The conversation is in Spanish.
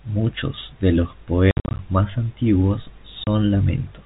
Muchos de los poemas más antiguos son lamentos.